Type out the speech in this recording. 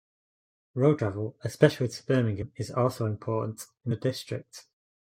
Road travel, especially to Birmingham, is also important in the district.